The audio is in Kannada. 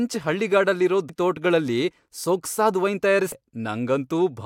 ಹಳ್ಳಿಗಾಡಲ್ಲಿರೋ ದ್ರಾಕ್ಷಿತೋಟ್ಗಳಲ್ಲಿ ಸೊಗ್ಸಾದ್ ವೈನ್ ತಯಾರಿಸ್ತಾರೆ, ನಂಗಂತೂ